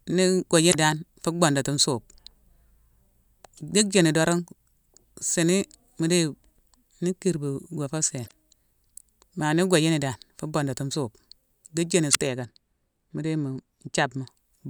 ni go yine dan fu bhondeti nsubema. Ni jini dorong, sini, mu déye ni kirbi, go fé sééne. Ma ni go yine ni dan fu bondeti nsubma. ni jini thééckane. Mu déye mu nthiabema,